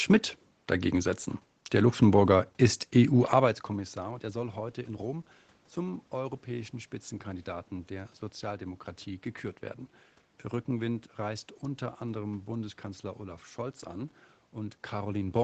Schmidt dagegen setzen. Der Luxemburger ist EU-Arbeitskommissar und er soll heute in Rom zum europäischen Spitzenkandidaten der Sozialdemokratie gekürt werden. Für Rückenwind reist unter anderem Bundeskanzler Olaf Scholz an und Caroline